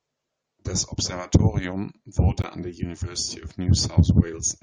Das Observatorium wurde an der University of New South Wales